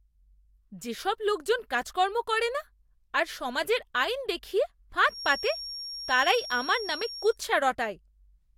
যেসব লোকজন কাজকর্ম করে না আর সমাজের আইন দেখিয়ে ফাঁদ পাতে, তারাই আমার নামে কুৎসা রটায়।